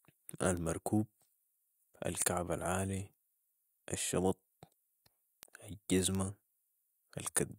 المركوب ، الكعب العالي ، الشبط ، الجزمة ،